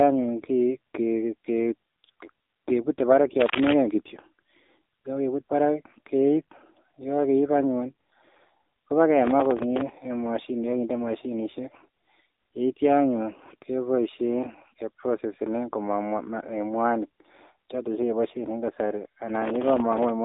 anyun ki kebute barakiat inegen kityo AK yekakebut Barak keib AK yikakeib anyun kobakemaa komie en mashinishek yita anyun kebaishen keprosesenen Komang mwanik choton chekibaishen en kasari anan yekakomang